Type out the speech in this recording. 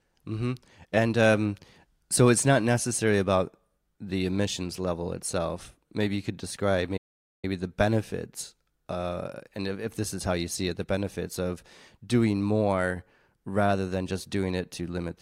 Mm-hmm. And um, so it's not necessarily about the emissions level itself. Maybe you could describe maybe the benefits, uh, and if, if, this is how you see it, the benefits of doing more rather than just doing it to limit